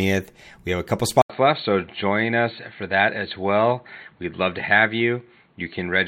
We have a couple spots left, so join us for that as well. We'd love to have you. You can